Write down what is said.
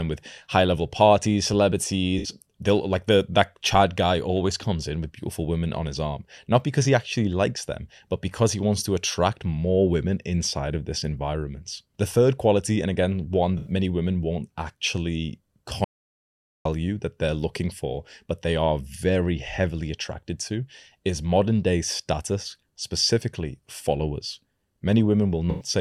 with high-level parties, celebrities, they'll like the that Chad guy always comes in with beautiful women on his arm, not because he actually likes them, but because he wants to attract more women inside of this environment. The third quality, and again one many women won't actually consciously tell you that they're looking for, but they are very heavily attracted to, is modern day status, specifically followers. Many women will not say